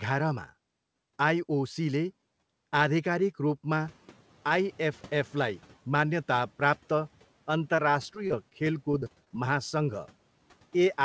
एघारमा आइओसीले आधिकारिक रूपमा आइएफएफलाई मान्यता प्राप्त अन्तर्राष्ट्रिय खेलकुद महासङ्घ,